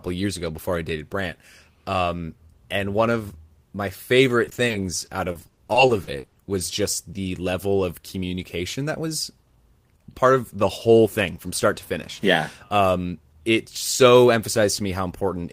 years ago before I dated Brant. Um, and one of my favorite things out of all of it was just the level of communication that was part of the whole thing from start to finish. Yeah. Um, it so emphasized to me how important